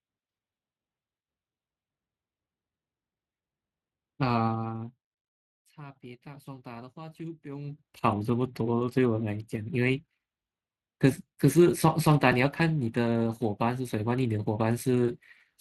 啊、差别大，双打的话就不用跑这么多了对我来讲，因为可是可是双双打你要看你的伙伴是谁，万一你的伙伴是